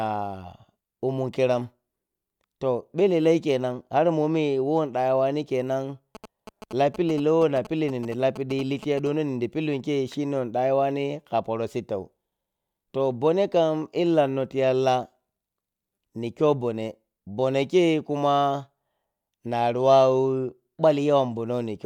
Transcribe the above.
ummu khiram, to ɓelellayi kenan har momi woni da yu wani kenan la pilli lah wo ni la pili nindi li yad ono kyenyi shine wo ni da yuwani kha poro sittaw to bonneh kham illanno tiya la ni kyow bonneh, wawu bal yawan bonneh wo ni